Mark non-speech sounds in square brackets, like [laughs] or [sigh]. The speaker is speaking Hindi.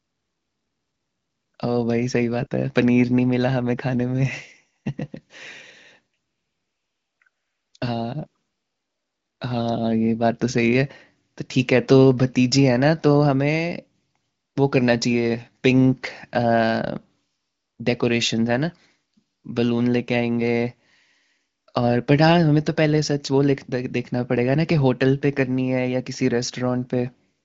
ओ भाई सही बात है पनीर नहीं मिला हमें खाने में [laughs] हाँ हाँ ये बात तो सही है तो ठीक है तो भतीजी है ना तो हमें वो करना चाहिए पिंक डेकोरेशंस है ना बलून लेके आएंगे और पर हाँ हमें तो पहले सच वो लिख दे- देखना पड़ेगा ना कि होटल पे करनी है या किसी रेस्टोरेंट पे